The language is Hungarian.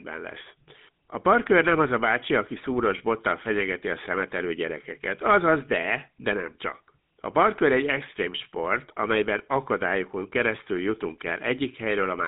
lesz. A parkőr nem az a bácsi, aki szúros bottal fenyegeti a szemetelő gyerekeket. Azaz de, de nem csak. A parkőr egy extrém sport, amelyben akadályokon keresztül jutunk el egyik helyről a